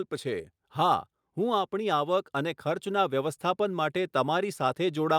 છે, હા, હું આપણી આવક અને ખર્ચના વ્યવસ્થાપન માટે તમારી સાથે જોડાઉં